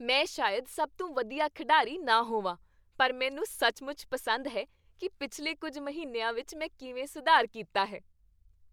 ਮੈਂ ਸ਼ਾਇਦ ਸਭ ਤੋਂ ਵਧੀਆ ਖਿਡਾਰੀ ਨਾ ਹੋਵਾਂ ਪਰ ਮੈਨੂੰ ਸੱਚਮੁੱਚ ਪਸੰਦ ਹੈ ਕੀ ਪਿਛਲੇ ਕੁੱਝ ਮਹੀਨਿਆਂ ਵਿੱਚ ਮੈਂ ਕਿਵੇਂ ਸੁਧਾਰ ਕੀਤਾ ਹੈ।